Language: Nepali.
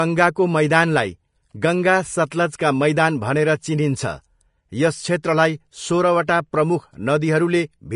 गङ्गाको मैदानलाई 'गङ्गा सतलज का मैदान' भनेर चिनिन्छ, यस क्षेत्रलाई सोह्रवटा प्रमुख नदीहरूले